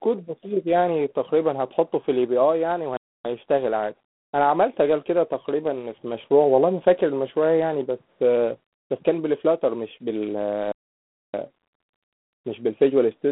بكود بسيط يعني تقريبا هتحطه في الاي بي اي يعني وهيشتغل عادي انا عملت قبل كده تقريبا في مشروع والله ما فاكر المشروع إيه يعني بس بس كان بالفلاتر مش بال مش بالفيجوال ستوديو